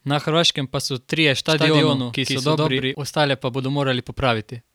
Na Hrvaškem pa so trije štadionu, ki so dobri, ostale pa bodo morali popraviti.